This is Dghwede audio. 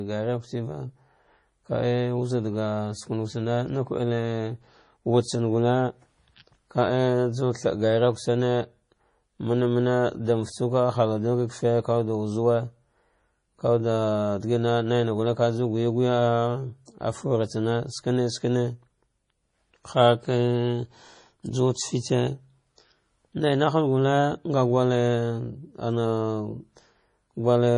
ggari roghtsaka ka wuzɗagusu nuk tsane na kule wudetsame gulle kaa juwa t hie gari rugh shme mane mane ɗa fatsuke harildil ga kaffe kawude wuzwe wude digamma naina gulle kaju guyuguya fura tsane skene skene, harke juwatsa fits nainahna gulle nga gulle gulle